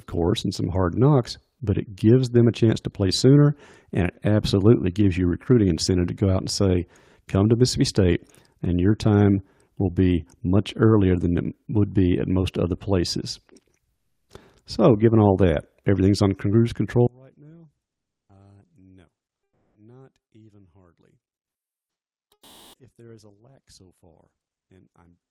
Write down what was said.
of course, and some hard knocks, but it gives them a chance to play sooner, and it absolutely gives you recruiting incentive to go out and say, come to Mississippi State, and your time will be much earlier than it would be at most other places. So, given all that, everything's on cruise control right now? Uh, no, not even hardly. If there is a lack so far, and I'm when